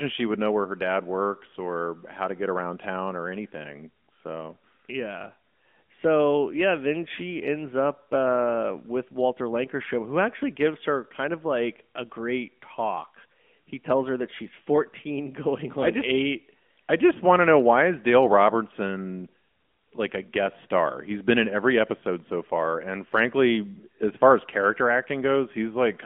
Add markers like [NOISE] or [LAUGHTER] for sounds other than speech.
she would know where her dad works or how to get around town or anything. So yeah. So yeah, then she ends up uh, with Walter Lankershim, who actually gives her kind of like a great talk. He tells her that she's 14, [LAUGHS] going on I just, eight. I just want to know why is Dale Robertson like a guest star? He's been in every episode so far, and frankly, as far as character acting goes, he's like